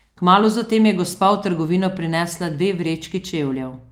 Kmalu zatem je gospa v trgovino prinesla dve vrečki čevljev.